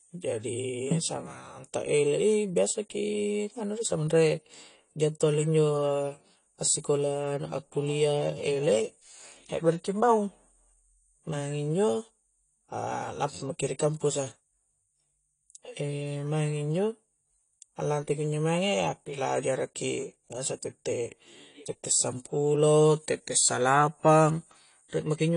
jadi samang ta ele'i biasaki anu mo samang rai' yatalli' injo' assi'kola na akulli'a ele' bangung', maeng injo' a' ri' kampusa', e' maeng injo' a'lantteki injo' mange' a'ppilajaraki biasa tette' sampulo' tette' salapang' re' maki injo